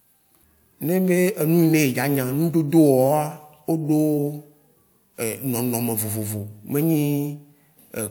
Ne enyi be enuine edza nya ŋudodo woa o ɖo e nɔnɔ me vovovo, me nyi